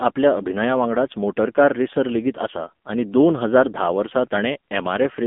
आपल्या अभिनयावांगडाच motor car racer लेगीत आसा आनी दोन हजार धा वर्सा ताणे एम.आर.एफ.